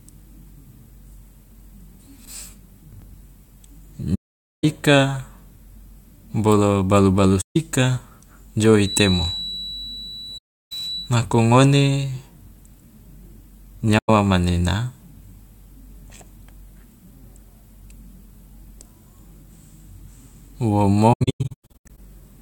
ika bolo balu balus ika jo i temo nako ngone nyawa manena wo momi